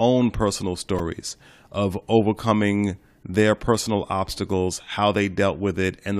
own personal stories of overcoming their personal obstacles, how they dealt with it, and